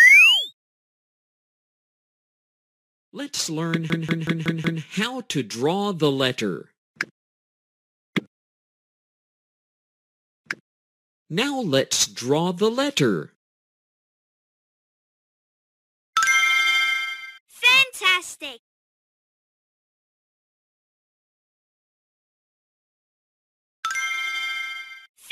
Let's learn how to draw the letter. Now let's draw the letter. Fantastic!